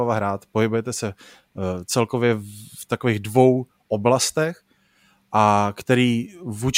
hrát. Pohybujete se eh, celkově v takových dvou oblastech, a který vůči